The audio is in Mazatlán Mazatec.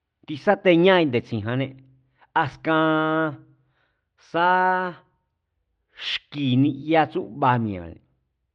tisáteñá xi nde̱tsi̱njanné, askan sá xki̱ niya tsúbá mi̱e̱ba̱,